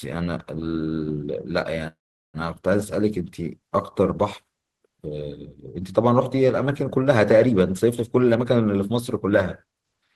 انا ال... لا يعني انا كنت عايز اسالك انت اكتر بحر آه، انت طبعا رحتي الاماكن كلها تقريبا صيفت في كل الاماكن اللي في مصر كلها